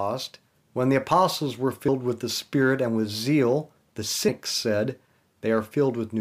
when the apostles were filled with the Spirit and with zeal, the cynics said, They are filled with new